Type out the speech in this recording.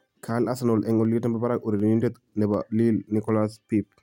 kaal Arsenal eng oliet nebo barak urerenindet nebo Lille ,Nicholas Pepe